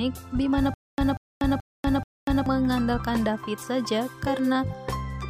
Bimana mengandalkan David saja karena